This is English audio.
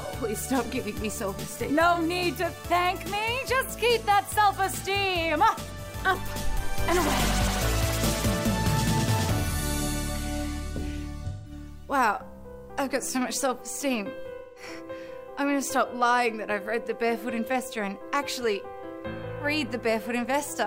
Please stop giving me self esteem. No need to thank me. Just keep that self esteem up, up, and away. Wow, I've got so much self esteem. I'm going to stop lying that I've read The Barefoot Investor and actually read The Barefoot Investor.